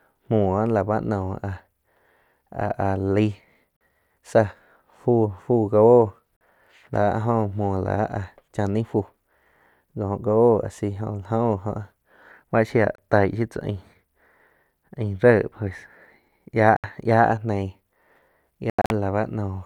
mhuo la bah noh áh áh-ah laig sáh fu-fu goh lá áh jo muo láh áh chá naig fú cóh goh asi la jo gi óh áh báh shiáh taig shiu tzá aing, aing ré pues yáh-yah neig ya la báh noh